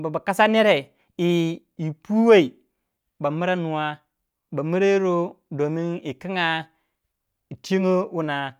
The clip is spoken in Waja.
ba kasa nere ba mira nuwa ba mira yiro domin yikinga yitiongo wuna